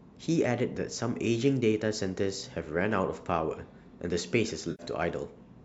he added that some aging data centres have ran out of power and the space is left to idle